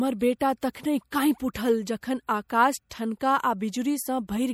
बेटा तखनि काँपि उठल जखन आकाश ठनका आ बिजुरीसँ भरि